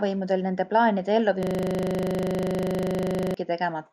linnavõimudel nende plaanide elluviimiseks jäidki tegemata.